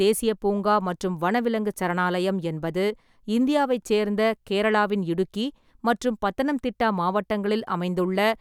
தேசிய பூங்கா மற்றும் வனவிலங்குச் சரணாலயம் என்பது இந்தியாவைச் சேர்ந்த கேரளாவின் இடுக்கி மற்றும் பத்தனம்திட்டா மாவட்டங்களில் அமைந்துள்ள